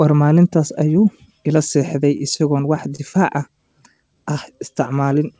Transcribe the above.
War maalintaas ayuu ila seexday isagoon wax difaac ah isticmaalin''.